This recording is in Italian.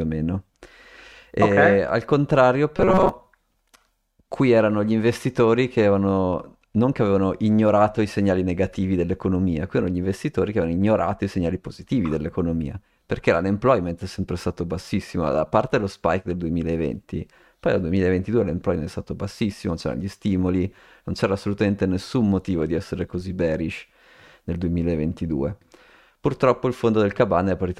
o meno. Okay. Al contrario però qui erano gli investitori che avevano non che avevano ignorato i segnali negativi dell'economia, qui erano gli investitori che avevano ignorato i segnali positivi dell'economia, perché l'unemployment è sempre stato bassissimo, a parte lo spike del 2020 poi dal 2022 l'employment è stato bassissimo, c'erano gli stimoli, non c'era assolutamente nessun motivo di essere così bearish nel 2022. Purtroppo il fondo del cabana è partito